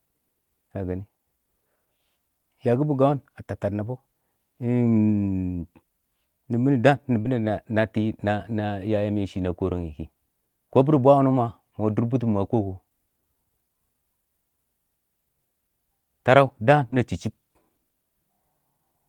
Yakʊbʊ Gawan a tab tab nɪbɔ, nɪm bɪ nɪ dɪ daan ɪng nɪbɔ na na na tɪ, na na ya yaam yɛ shɪ kɪ. na kɔrangnim kɪ. Tarau daan na shɪb shɪb,